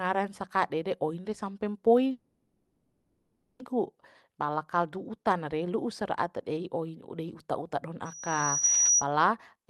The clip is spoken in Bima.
ngaran sakad'e re oin re sampe mpoin ku pala kaldu uta na re lu'u saraa'a dei oi dei uta uta dohon aka pala